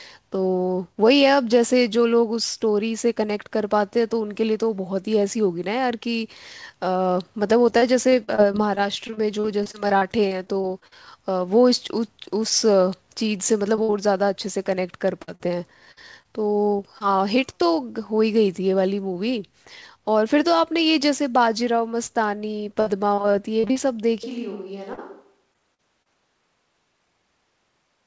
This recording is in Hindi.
तो वही है अब जैसे जो लोग उस स्टोरी से कनेक्ट कर पाते हैं तो उनके लिए तो बहुत ही ऐसी होगी ना यार कि अ, मतलब होता है जैसे अ, महाराष्ट्र में जो जैसे मराठे हैं तो अ, वो इस उस, उस चीज़ से मतलब और ज़्यादा अच्छे से कनेक्ट कर पाते हैं तो हाँ हिट तो ग- हो ही गई थी ये वाली मूवी और फिर तो आपने ये जैसे बाजीराव मस्तानी पद्मावत ये भी सब देख ही ली होंगी है ना